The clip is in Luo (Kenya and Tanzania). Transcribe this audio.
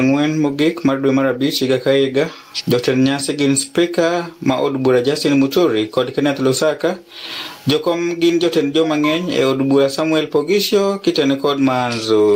tichang'wen mogik mar dwe mar abich higa ka higa. Jotend nyasi ni gin spika ma od bura Justin Muturi kod Kenneth Lusaka. Jokom gin jatend jomang'eny e od bura Samuel Poghsio kitene kod Maanzo.